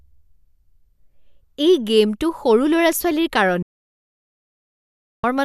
এই গে'মটো সৰু ল'ৰা ছোৱালীৰ কাৰণে। ডাঙৰ